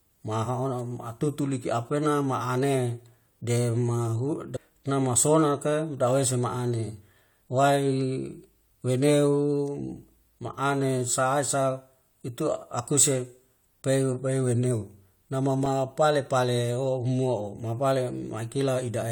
Mahono am atutu liki apuena nama ane de mahu nama sonake dawese ma'ane wai weneu ma ane saisa ito akuse peu pewaneu, nam mapale pale o humo'o mapale makilai